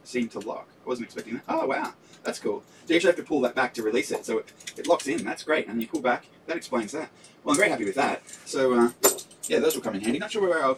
seem to lock. I wasn't expecting that. Oh wow! That's cool. So you actually have to pull that back to release it. So it, it locks in. That's great. And you pull back. That explains that. Well, I'm very happy with that. So, uh, yeah, those will come in handy. Not sure where I'll